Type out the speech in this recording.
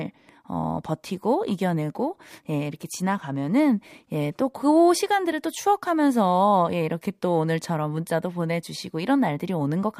어, 버티고 이겨내고 예, 이렇게 지나가면은 예, 또 그 시간들을 또 추억하면서 예, 이렇게 또 오늘처럼 문자도 보내주시고 이런 날들이 오는 것